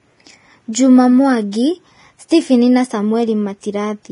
Juma Mwangi: Stephen na Samuel matirathiĩ...